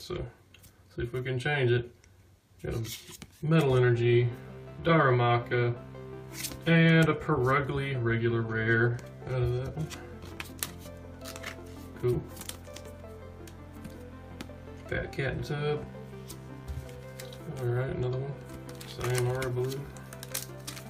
so see if we can change it. Got a Metal Energy, Darumaka, and a Purugly regular rare out of that one. Cool. Fat Cat in tub. Alright, another one. Same aura Blue.